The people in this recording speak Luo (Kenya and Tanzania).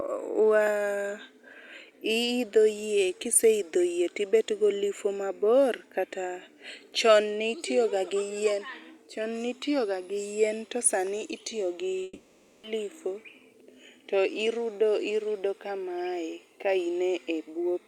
Iidho yie, kiseidho yie ibed gi oliho mabor kata. chon ni tiyo ga gi yien chon ni tiyo ga gi yien to sani itiyo gi oliho to irudo irudo kamae ka in ei buo